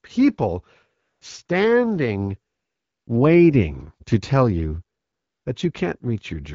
people standing, waiting to tell you that you can't reach your